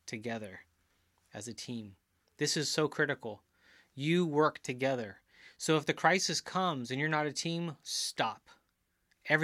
together as a team. This is so critical. You work together. So if the crisis comes and you're not a team, stop.